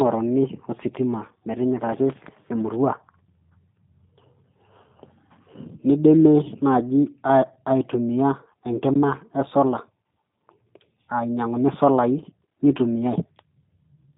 ping'oruni ositima metinyikaki emurua, nidimi naaji aitumia enkima e solar aa inyang'uni solai nitumiai.